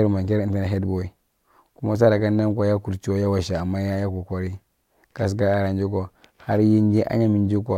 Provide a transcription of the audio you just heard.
mwa kana emta nai headboy kuma sara kamdu naiyan yenyichu wadza amu yekokori kasu kaara jaekwa har yanji aaren jaikwa